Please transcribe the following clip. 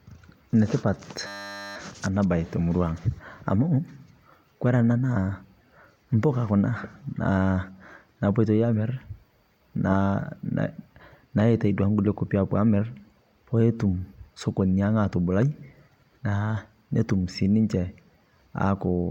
Netipaat ena bayi te murua ang amu kore ena naa mbukaa kuna naa naipotei amiir. Naa naetai duake nkulee nkaapi apoi amiir pee ituum sokooni ang atubulai . Naa netuum sii ninchee aaku